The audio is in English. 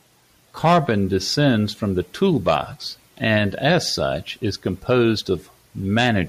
Carbon descends from the Toolbox, and as such, is composed of "Managers".